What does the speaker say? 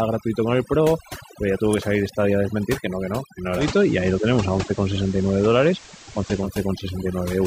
gratuito con el Pro, pero ya tuvo que salir esta día a desmentir que no, que no, que no era gratuito. Y ahí lo tenemos a 11,69 dólares, 11,69